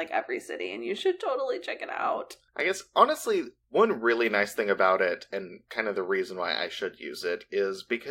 like every city and you should totally check it out. I guess honestly, one really nice thing about it and kind of the reason why I should use it is because